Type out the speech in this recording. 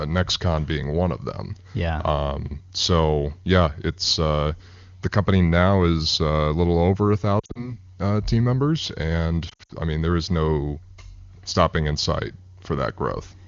NextCon being one of them. Yeah. Um, so yeah, it's uh, the company now is uh, a little over a thousand uh, team members, and I mean there is no stopping in sight for that growth.